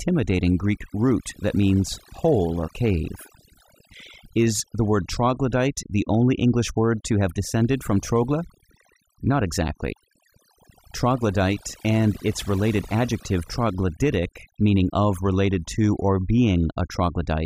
unintimidating Greek root that means hole or cave. Is the word troglodyte the only English word to have descended from trogla? Not exactly troglodyte and its related adjective troglodytic, meaning of, related to, or being a troglodyte,